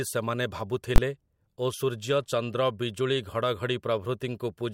ସେମାନେ ଭାବୁଥିଲେ ଓ ସୂର୍ଯ୍ୟ, ଚନ୍ଦ୍ର, ବିଜୁଳି, ଘଡ଼ଘଡ଼ି ପ୍ରଭୃତିଙ୍କୁ